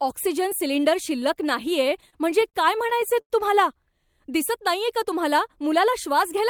Oxygen cylinder शिल्लक नाहीये म्हणजे काय म्हणायचंय तुम्हाला? दिसत नाहीये का तुम्हाला मुलाला श्वास घ्यायला